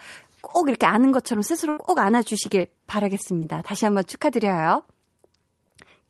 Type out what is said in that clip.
꼭 이렇게 아는 것처럼 스스로 꼭 안아주시길 바라겠습니다. 다시 한번 축하드려요.